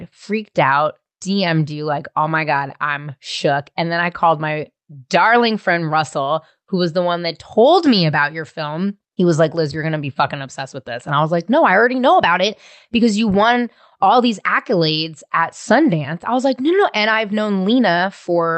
freaked out, DM'd you, like, oh my God, I'm shook. And then I called my darling friend Russell, who was the one that told me about your film, he was like, Liz, you're going to be fucking obsessed with this. And I was like, no, I already know about it because you won all these accolades at Sundance. I was like, no, no. And I've known Lena for